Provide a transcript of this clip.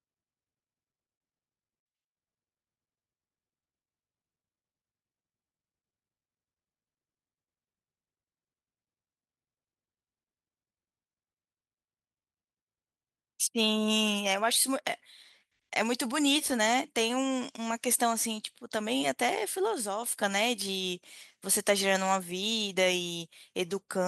Sim, é, eu acho isso. É muito bonito, né? Tem um- uma questão assim, tipo, também até filosófica, né? De você estar gerando uma vida e educando